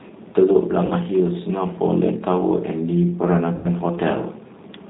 Telok Blangah Hill Singapore Land Tower and Le Peranakan Hotel